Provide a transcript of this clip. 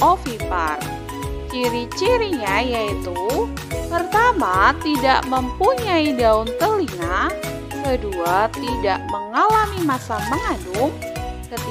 ovipar. Ciri-cirinya yaitu Pertama, tidak mempunyai daun telinga. Kedua, tidak mengalami masa mengandung